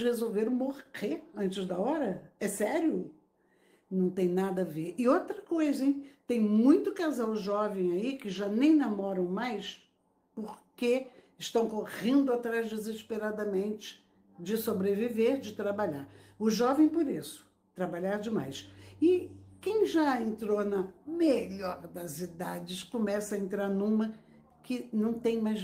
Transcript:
resolveram morrer antes da hora? É sério? Não tem nada a ver. E outra coisa, hein? Tem muito casal jovem aí que já nem namoram mais porque estão correndo atrás desesperadamente de sobreviver, de trabalhar. O jovem, por isso, trabalhar demais. E quem já entrou na melhor das idades começa a entrar numa que não tem mais